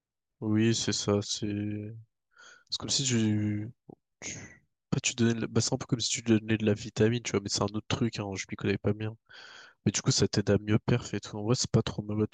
oui, c'est ça, c'est c'est comme si tu tu pas tu donnais de la- bah, c'est un peu comme si tu donnais de la vitamine, tu vois, mais c'est un autre truc, hein, je m'y connais pas bien. Mais du coup, ça t'aide à mieux perf et tout. En vrai, c'est pas trop mal.